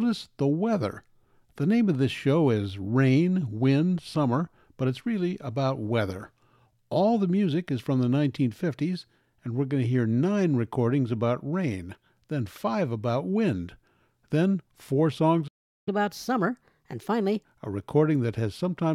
notice the weather. The name of this show is Rain, Wind, Summer, but it's really about weather. All the music is from the 1950s, and we're going to hear nine recordings about rain, then five about wind, then four songs about summer, and finally a recording that has sometimes